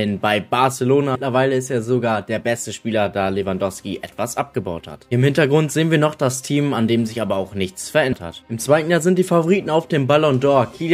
bei Barcelona. Mittlerweile ist er sogar der beste Spieler, da Lewandowski etwas abgebaut hat. Im Hintergrund sehen wir noch das Team, an dem sich aber auch nichts verändert hat. Im zweiten Jahr sind die Favoriten auf dem Ballon d'Or Kylian